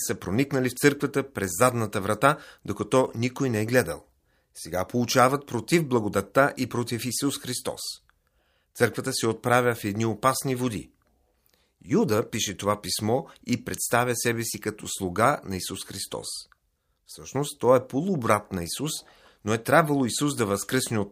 са проникнали в църквата през задната врата, докато никой не е гледал. Сега получават против благодатта и против Исус Христос. Църквата се отправя в едни опасни води. Юда пише това писмо и представя себе си като слуга на Исус Христос. Всъщност той е полубрат на Исус, но е трябвало Исус да възкръсне от